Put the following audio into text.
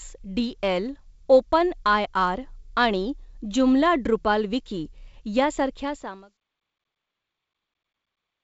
GSDL open IR आणि Joomla Drupal wiki यासारख्या सामग्री व्यवस्थापन प्रणाली निवडत आहे.